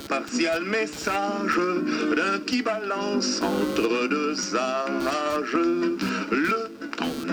l'impartial message d'un qui balance entre deux âges. Le temps